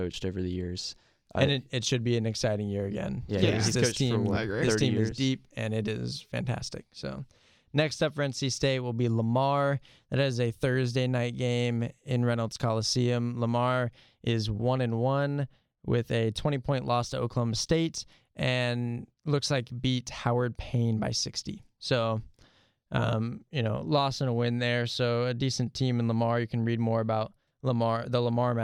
coached over the years. Uh, and I, it, it should be an exciting year again. Yeah, yeah. he's this team, this team years. is deep and it is fantastic. So Next up for NC State will be Lamar. That is a Thursday night game in Reynolds Coliseum. Lamar is one and one with a 20 point loss to Oklahoma State and looks like beat Howard Payne by 60. So, um, you know, loss and a win there. So a decent team in Lamar. You can read more about Lamar, the Lamar